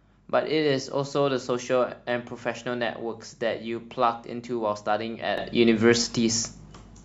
but it is also the social and professional networks that you plug into while studying at universities